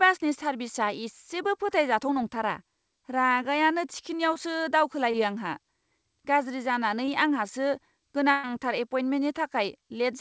बासनि सारभिसआ इसेबो फोथायजाथाव नांथारा, रागायानो थिखिनियावसो दावखोलायो आंहा। गाज्रि जानानै आंहासो गोनांथार एपइन्टमेन्टनि थाखाय लेट